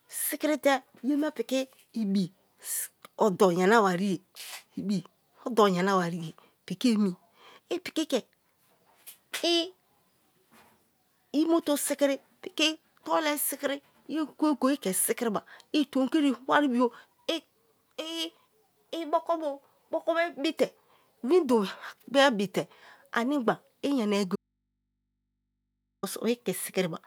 sikiri ye me piki ibi odur yanawarie piki emi i piki ke motor sikiri piki toilet sikiri ye goye-goye i ke sikiriba tomikiri wari bio boko bo bite, window bio bite anigba iyanaye goye-goye i ke sikiriba